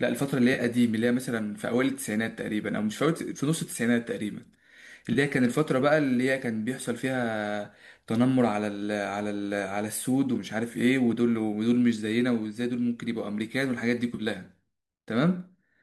لا الفتره اللي هي قديم اللي هي مثلا في اوائل التسعينات تقريبا او مش في أوائل- في نص التسعينات تقريبا اللي هي كان الفترة بقى اللي هي كان بيحصل فيها تنمر على ال على ال على السود ومش عارف ايه ودول ودول مش زينا وازاي دول ممكن يبقوا امريكان والحاجات دي كلها تمام